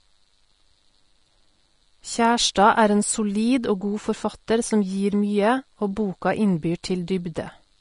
Kjærstad er en solid og god forfatter som gir mye, og boka innbyr til dybde.